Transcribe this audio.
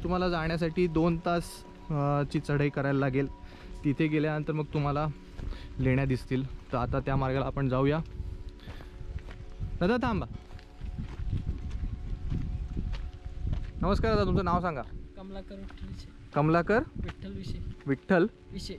तुम्हाला जाण्यासाठी दोन तास ची चढाई करायला लागेल तिथे गेल्यानंतर मग तुम्हाला लेण्या दिसतील तर आता त्या मार्गाला आपण जाऊया दादा थांबा नमस्कार दादा तुमचं नाव सांगा कमलाकर कमलाकर विठ्ठल विशे विठ्ठल